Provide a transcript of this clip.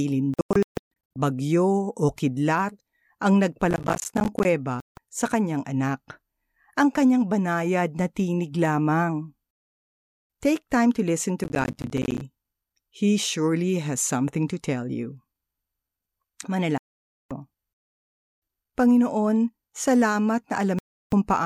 lindol, bagyo o kidlat ang nagpalabas ng kuweba sa kanyang anak. Ang kanyang banayad na tinig lamang. Take time to listen to God today He surely has something to tell you. Manalangin tayo. Panginoon, salamat na alam kung paano